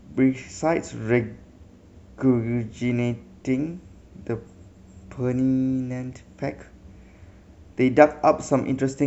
besides the fact they dug up some interesting